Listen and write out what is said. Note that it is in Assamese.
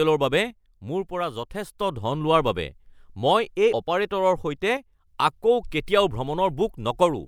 বাবে মোৰ পৰা যথেষ্ট ধন লোৱাৰ বাবে মই এই অপাৰেটৰৰ সৈতে আকৌ কেতিয়াও ভ্ৰমণৰ বুক নকৰোঁ